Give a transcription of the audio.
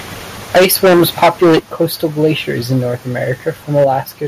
Ice worms populate coastal glaciers in North America from Alaska